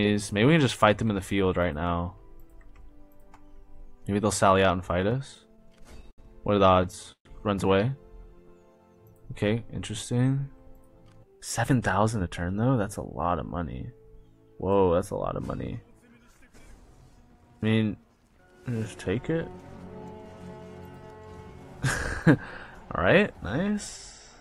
armies. Maybe we can just fight them in the field right now. Maybe they'll sally out and fight us. What are the odds? Runs away. Okay, interesting. 7,000 a turn though? That's a lot of money. Whoa, that's a lot of money. I mean, just take it. Alright, nice.